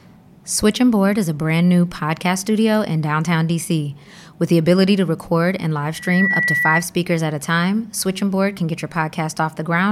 Switch and Board is a brand new podcast studio in downtown DC. With the ability to record and live stream up to five speakers at a time, Switch and Board can get your podcast off the ground